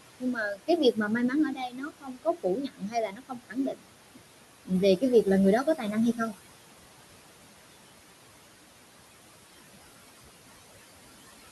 Nhưng mà cái việc mà may mắn ở đây nó không có phủ nhận hay là nó không khẳng định về cái việc là người đó có tài năng hay không